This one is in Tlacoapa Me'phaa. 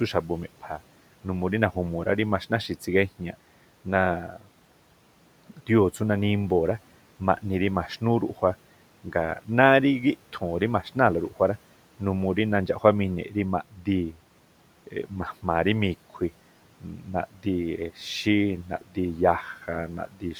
xa̱bu̱ miꞌpha̱a̱ numuu rí naju̱mu̱ rí maxnáxi̱ tsigejña̱ꞌ náa̱ꞌ dióo̱ tsú nanimbo̱o̱ rá, ma̱ꞌni rí maxnúú ruꞌjua, ngaa̱ náá gíꞌthu̱u̱n rí ma̱xnaa̱la ruꞌjua rá, numuu rí nandxaꞌjuámini̱ rí ma̱ꞌdii̱ ma̱jma̱a̱ rí mi̱khui̱, naꞌdii̱ exí, naꞌdii̱ yaja, naꞌdii̱